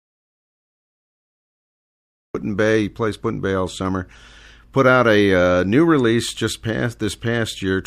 throughout Put-in-Bay, he plays Put-in-Bay all summer, put out a uh, new release just past this past year,